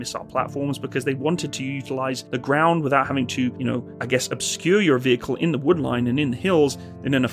missile platforms because they wanted to utilize the ground without having to, you know, I guess, obscure your vehicle in the woodline and in the hills and in a